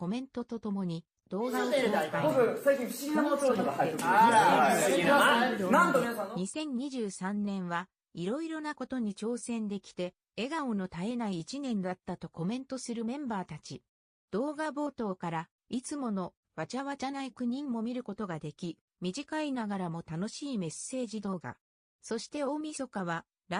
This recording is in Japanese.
コメントとともに、動画を公開。僕、最近不思議なものが入ってます。なと2023年は、いろいろなことに挑戦できて、笑顔の絶えない一年だったとコメントするメンバーたち。動画冒頭から、いつものわちゃわちゃない9人も見ることができ、短いながらも楽しいメッセージ動画。そして大晦日は、ラ